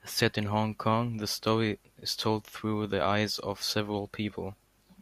Set in Hong Kong, the story is told through the eyes of several people.